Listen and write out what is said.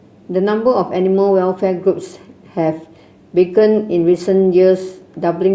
the number of animal welfare groups have in recent years doubling